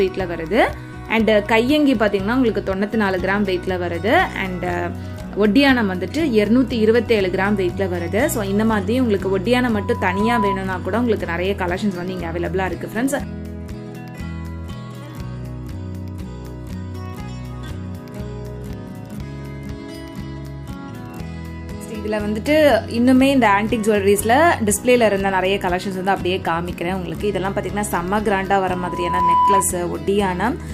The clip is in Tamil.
வெயிட்டில் வருது அண்டு கையங்கி பார்த்திங்கன்னா உங்களுக்கு தொண்ணூற்றி நாலு கிராம் வெயிட்டில் வருது அண்டு ஒட்டியானம் வந்துட்டு இரநூத்தி இருபத்தேழு கிராம் வெயிட்டில் வருது ஸோ இந்த மாதிரி உங்களுக்கு ஒட்டியானம் மட்டும் தனியாக வேணும்னா கூட உங்களுக்கு நிறைய கலெக்ஷன்ஸ் வந்து இங்கே அவைலபிளாக இருக்குது ஃப்ரெண்ட்ஸ் இதில் வந்துட்டு இன்னுமே இந்த ஆன்டிக் ஜுவல்லரிஸில் டிஸ்பிளேல இருந்த நிறைய கலெக்ஷன்ஸ் வந்து அப்படியே காமிக்கிறேன் உங்களுக்கு இதெல்லாம் பார்த்திங்கன்னா செம்ம கிராண்டாக வர மாதிரியான நெக்லஸ்ஸு ஒட்டியானம்